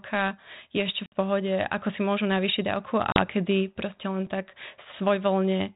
dávka je ešte pohode, ako si môžu navýšiť dávku a kedy proste len tak svojvoľne